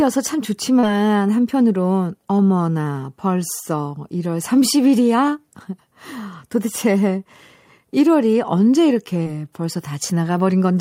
참 좋지만 한편으론 어머나 벌써 1월 30일이야? 도대체 1월이 언제 이렇게 벌써 다 지나가 버린